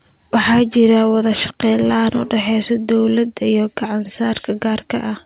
Waxa jirta wada shaqayn la�aan u dhaxaysa dawladda iyo ganacsiga gaarka ah.